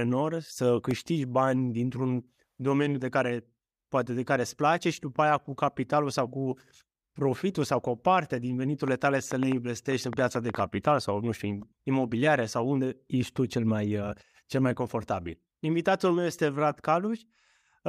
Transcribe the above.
să câștigi bani dintr-un domeniu de care poate de care îți place și după aia cu capitalul sau cu profitul sau cu o parte din veniturile tale să le investești în piața de capital sau, nu știu, imobiliare sau unde ești tu cel mai, uh, cel mai confortabil. Invitatul meu este Vlad Caluș,